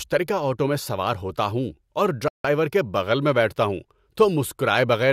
مشترکہ آٹو میں سوار ہوتا ہوں اور ڈرائیور کے بغل میں بیٹھتا ہوں تو مسکرائے بغیر